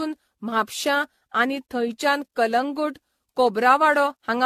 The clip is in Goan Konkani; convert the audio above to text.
म्हापशा आनी थंयच्यान कलंगूट, कोबरावाडो हांगा